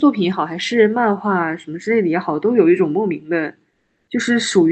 作品也好，还是漫画啊什么之类的也好，都有一种莫名的，就是属